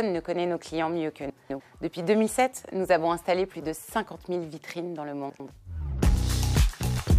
ne connaît nos clients mieux que nous. Depuis 2007, nous avons installé plus de 50 000 vitrines dans le monde.